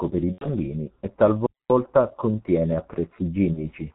per i bambini e talvolta contiene attrezzi ginnici.